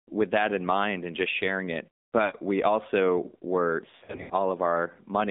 with that in mind and just sharing it. But we also were spending all of our money